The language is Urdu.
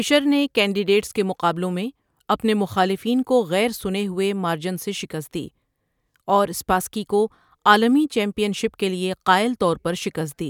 فشر نے کینڈیڈیٹس کے مقابلوں میں اپنے مخالفین کو غیر سنے ہوئے مارجن سے شکست دی اور اسپاسکی کو عالمی چیمپئن شپ کے لیے قائل طور پر شکست دی۔